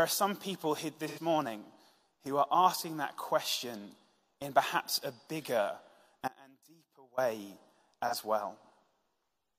are some people here this morning who are asking that question in perhaps a bigger way as well.